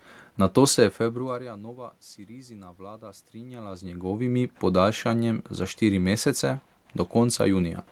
Nato se je februarja nova Sirizina vlada strinjala z njegovimi podaljšanjem za štiri mesece, do konca junija.